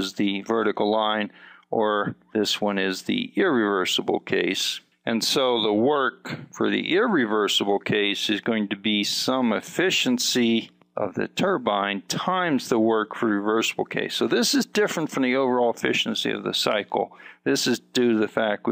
is the vertical line, or this one is the irreversible case. And so the work for the irreversible case is going to be some efficiency of the turbine times the work for reversible case. So this is different from the overall efficiency of the cycle. This is due to the fact we